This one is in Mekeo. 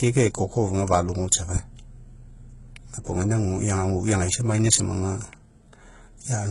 ke ekoko afuga falogo safa, gapuo gaina aguaguai agaisa mainia samaga, ia